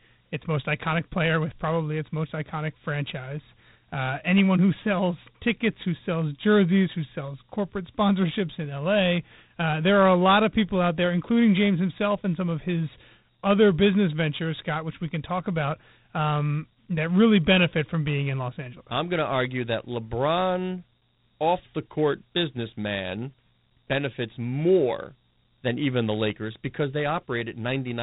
its most iconic player with probably its most iconic franchise. Uh, anyone who sells tickets, who sells jerseys, who sells corporate sponsorships in LA, uh, there are a lot of people out there, including James himself and some of his other business ventures, Scott, which we can talk about, um, that really benefit from being in Los Angeles. I'm going to argue that LeBron, off the court businessman, benefits more than even the Lakers because they operate at 99